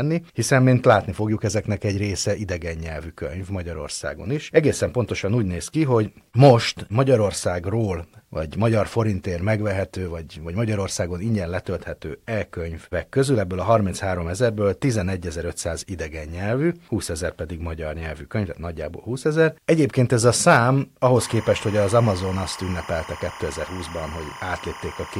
venni, hiszen, mint látni fogjuk, ezeknek egy része idegen nyelvű könyv Magyarországon is. Egészen pontosan úgy néz ki, hogy most Magyarországról vagy magyar forintért megvehető, vagy, vagy Magyarországon ingyen letölthető e-könyvek közül, ebből a 33 ezerből 11.500 idegen nyelvű, 20 ezer pedig magyar nyelvű könyv, tehát nagyjából 20 ezer. Egyébként ez a szám ahhoz képest, hogy az Amazon azt ünnepelte 2020-ban, hogy átlépték a